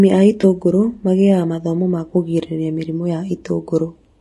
a itũngũrũ magĩaga mathomo ma kũgirĩria mĩrimũ ya itũngurũ